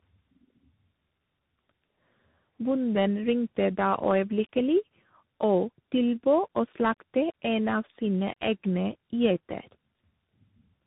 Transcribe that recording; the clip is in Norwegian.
Bonden ringte da øyeblikkelig og tilbød å slakte en av sine egne geiter.